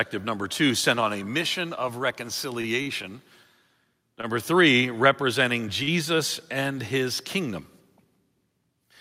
Number two, sent on a mission of reconciliation. Number three, representing Jesus and his kingdom.